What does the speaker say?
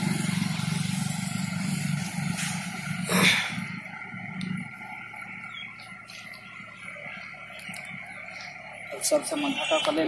सब सामान हटा कर ले